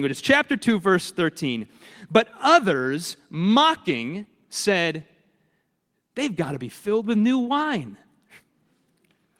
languages. Chapter 2, verse 13. But others, mocking, said, They've got to be filled with new wine.